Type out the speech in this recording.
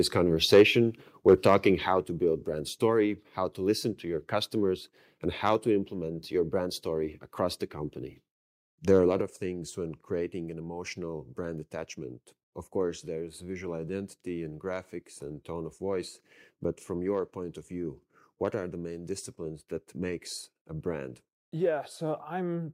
this conversation, we're talking how to build brand story, how to listen to your customers, and how to implement your brand story across the company there are a lot of things when creating an emotional brand attachment. Of course, there's visual identity and graphics and tone of voice, but from your point of view, what are the main disciplines that makes a brand? Yeah, so I'm